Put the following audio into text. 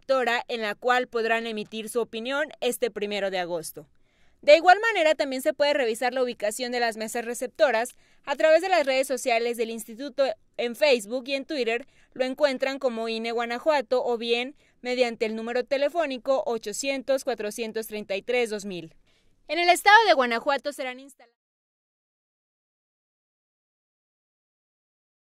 receptora en la cual podrán emitir su opinión este primero de agosto. De igual manera, también se puede revisar la ubicación de las mesas receptoras a través de las redes sociales del instituto en Facebook y en Twitter. Lo encuentran como INE Guanajuato o bien mediante el número telefónico 800-433-2000. En el estado de Guanajuato serán instaladas 2.804 mesas receptoras que podrán recibir la opinión